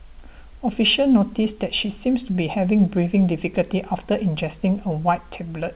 officers noticed that she seemed to be having breathing difficulties after ingesting a white tablet